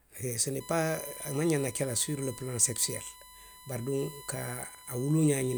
se ne paa, ee, a maŋ ňaŋ na ke la siri le palaŋ sekusiyeli. bari duŋ ka a wuluu ňaa